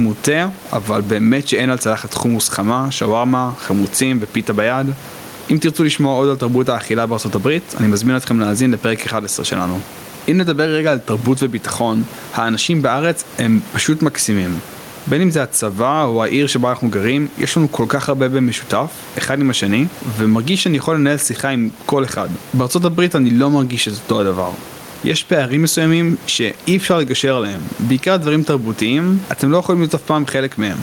מוטה, אבל באמת שאין על צלחת חומוס חמה, שווארמה, חמוצים ופיתה ביד. אם תרצו לשמוע עוד על תרבות האכילה בארצות הברית, אני מזמין אתכם להאזין לפרק 11 שלנו. אם נדבר רגע על תרבות וביטחון, האנשים בארץ הם פשוט מקסימים. בין אם זה הצבא או העיר שבה אנחנו גרים, יש לנו כל כך הרבה במשותף, אחד עם השני, ומרגיש שאני יכול לנהל שיחה עם כל אחד. בארצות הברית אני לא מרגיש את אותו הדבר. יש פערים מסוימים שאי אפשר לגשר עליהם, בעיקר דברים תרבותיים, אתם לא יכולים להיות אף פעם חלק מהם.